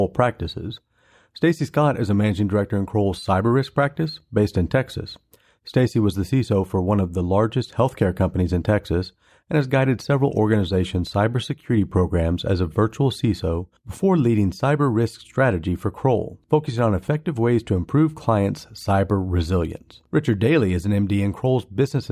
practices. Stacy Scott is a managing director in Kroll's cyber risk practice based in Texas. Stacy was the CISO for one of the largest healthcare companies in Texas and has guided several organizations' cybersecurity programs as a virtual CISO before leading cyber risk strategy for Kroll, focusing on effective ways to improve clients' cyber resilience. Richard Daly is an MD in Kroll's business